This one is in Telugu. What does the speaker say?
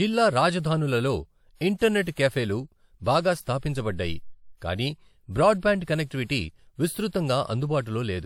జిల్లా రాజధానులలో ఇంటర్నెట్ క్యాఫేలు బాగా స్థాపించబడ్డాయి, కాని బ్రాడ్బ్యాండ్ కనెక్టివిటీ విస్తృతంగా అందుబాటులో లేదు.